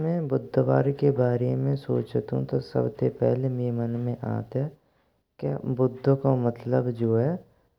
मी बुधवार के बारे में सोचंतु, तो सबसे पहेल माय्ये मन में आनतेय के बुध को मतलब जो है